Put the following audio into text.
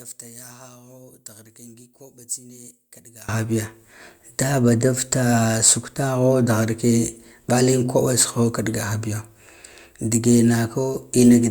fata yahaya yighirke ngig koɓa tsine kaɗgaha biga daba da futa suk tagho da ghirke palin koɓa tsoho kiɗgaha biya ndige nako inaka